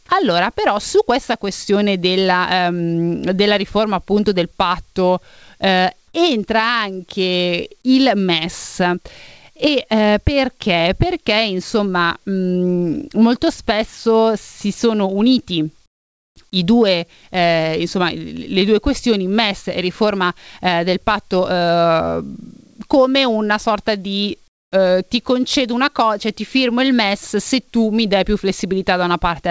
Allora, però, su questa questione della, ehm, della riforma appunto del patto eh, entra anche il MES. E eh, perché? Perché insomma mh, mm, molto spesso si sono uniti Due, eh, insomma, le due questioni, MES e riforma eh, del patto, eh, come una sorta di eh, ti concedo una cosa, cioè ti firmo il MES se tu mi dai più flessibilità da una parte